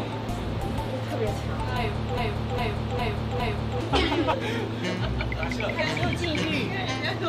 就特别强。太会哈哈哈！人家都禁欲，人家都